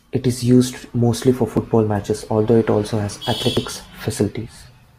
It is used mostly for football matches although it also has athletics facilities.